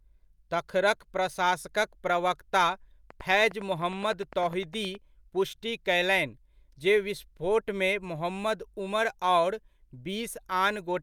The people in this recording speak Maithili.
तखरक प्रशासकक प्रवक्ता फैज मोहम्मद तौहीदी पुष्टि कयलनि, जे विस्फोटमे मोहम्मद उमर आओर बीस आन